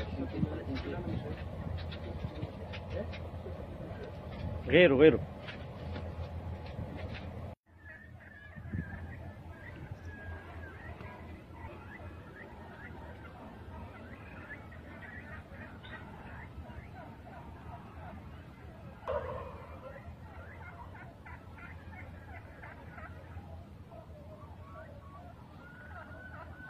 Guerreiro, guerreiro.